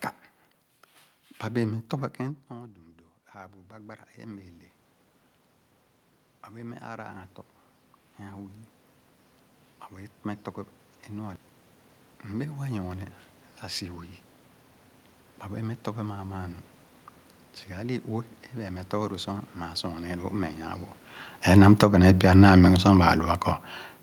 ka͂, ba be͂e͂ lɔ͂ghe ke͂n m'tɔɔn dum do͂, a͂a͂bu gbagbara ́e m'be͂e͂ le. Ba be͂e͂ meh aar̀a a͂a͂n tɔ sia wii. Ba͂ be͂e͂ meh tɔghe ́e nua m'be͂e͂ wa nyɔhe͂ sah si wii. Ba be͂e͂ meh tɔghe ma͂a͂ ma͂a͂ nu. Sigha a'lii uwe ́e baa meh tɔghe lo͂ aor a͂, maa sua ne͂e͂ lo͂o͂ m'meh nỳàa wo͂. Ee m'na m'tɔghe nee pya muɔgɔ sor ba'e lua kɔ